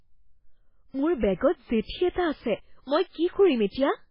মোৰ বেগত জেঠী এটা আছে। মই কি কৰিম এতিয়া?